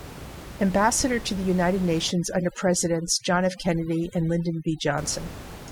Ambassador to the United Nations under Presidents John F. Kennedy and Lyndon B. Johnson.